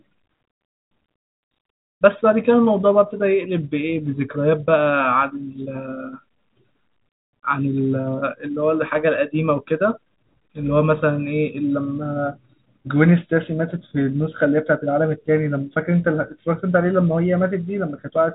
بس بعد كده الموضوع بقى ابتدى يقلب بايه بذكريات بقى عن ال... عن ال... اللي هو الحاجه القديمه وكده اللي هو مثلا ايه لما جوين ستاسي ماتت في النسخه اللي هي بتاعت العالم التاني لما فاكر انت اللي اتفرجت انت عليه لما هي ماتت دي لما كانت وقعت